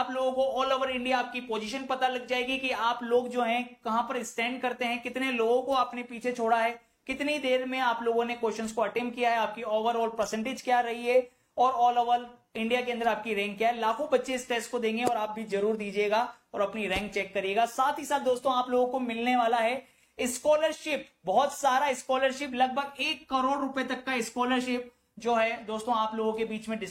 लोगों को all over India आपकी पोजीशन पता लग जाएगी कि आप लोग जो हैं कहां पर स्टैंड करते हैं कितने लोगों को आपने पीछे छोड़ा है कितनी देर में आप लोगों ने क्वेश्चंस को अटेम्प किया है आपकी ओवरऑल परसेंटेज क्या रही है और ऑल ओवर इंडिया के अंदर आपकी रैंक क्या है लाखों बच्चे इस टेस्ट को देंगे और आप भी जरूर दीजिएगा और अपनी रैंक चेक करिएगा साथ ही साथ दोस्तों आप लोगों को मिलने वाला है स्कॉलरशिप बहुत सारा स्कॉलरशिप लगभग एक करोड़ रुपए तक का स्कॉलरशिप जो है दोस्तों आप लोगों के बीच में